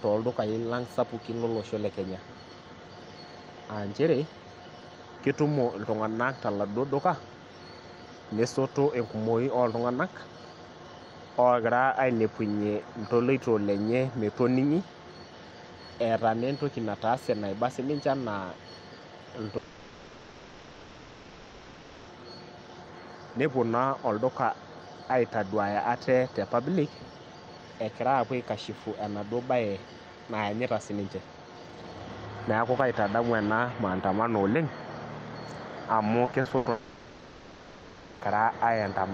toldukai Lang sapukin lolosho lekenya aanchere ketumo ltunganak toladuo duka nesoto enkumoi oltunganak ogira ailepunye ltoloto lenye metoningi eeta na entoki nataase naiba ninche ana nepuobna olduka aitaduaya aate te public egira apuo aikashifu enaduo bae naanyita sininche neaku kaitadamu ena maandamano oleng amu kesoto egira aidanama